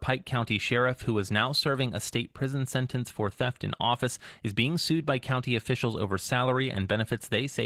Pike County sheriff, who is now serving a state prison sentence for theft in office, is being sued by county officials over salary and benefits they say